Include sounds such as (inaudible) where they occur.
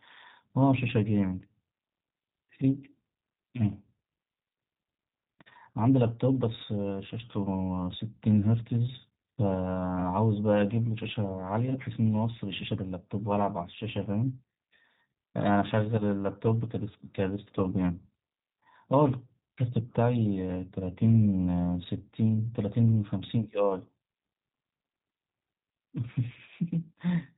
اه شاشة جيمنج في مم. عندي لابتوب بس آه، شاشته 60 هرتز فعاوز بقى أجيب له شاشة عالية بحيث إن أوصل الشاشة باللابتوب وألعب على الشاشة فاهم يعني انا اشغل اللابتوب كديسك كديسكتوب يعني اه الكارت بتاعي آه، 30 آه، 60 30 50 تي اي (laughs)